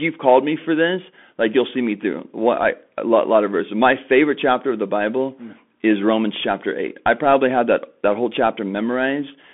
you've called me for this, like you'll see me through. What I, a lot, lot of verses. My favorite chapter of the Bible mm. is Romans chapter eight. I probably have that that whole chapter memorized